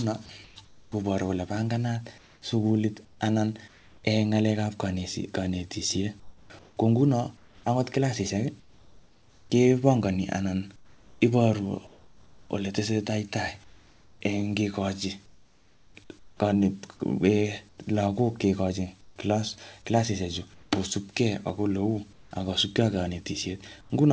kuno, koboru kole panganat sukulit anan um ng'alekap kaneti-kanetisiet. Ko nguno, angot kilasisiek, kepangani anan iboru ole tesetai tai eng kekochi kane um lagok kekochin kilasisiek chu kosupkei ole uu akosupkei ak kanetisiet. Nguno